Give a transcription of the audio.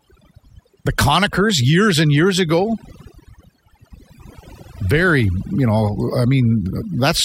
The Conachers, years and years ago, very, you know, I mean, that's,